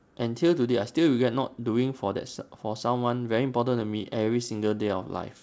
and till today I still regret not doing for this for someone very important to me every single day of life